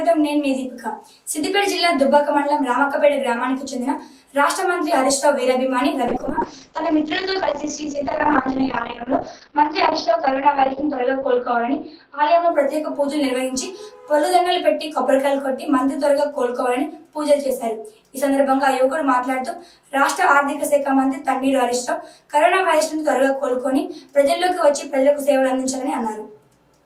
నేను మీ దీపిక సిద్దిపేట జిల్లా దుబ్బాక మండలం రామక్కపేట గ్రామానికి చెందిన రాష్ట్ర మంత్రి హరీష్ రావు వీరాభిమాని రవికుమార్ తన మిత్రులతో కలిసి శ్రీ సీతారామ ఆంజనేయ ఆలయంలో మంత్రి హరీష్ రావు కరోనా వైరస్ ను త్వరగా కోలుకోవాలని ఆలయంలో ప్రత్యేక పూజలు నిర్వహించి పొల్లుదండలు పెట్టి కొబ్బరికాయలు కొట్టి మంత్రి త్వరగా కోలుకోవాలని పూజలు చేశారు ఈ సందర్భంగా యువకుడు మాట్లాడుతూ రాష్ట్ర ఆర్థిక శాఖ మంత్రి తన్నీరు హరీష్ రావు కరోనా వైరస్ ను త్వరగా కోలుకొని ప్రజల్లోకి వచ్చి ప్రజలకు సేవలు అందించాలని అన్నారు